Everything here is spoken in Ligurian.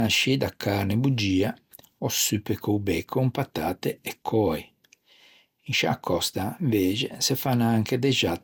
ascì da carne boggia ò suppe co-o bacon, patatte e cöi. In sciâ còsta, invexe, se fan anche de xatte